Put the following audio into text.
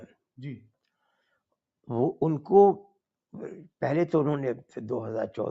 जी वो उनको पहले तो उन्होंने 2014